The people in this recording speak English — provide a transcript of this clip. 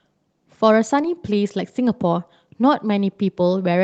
for a sunny place like Singapore not many people wear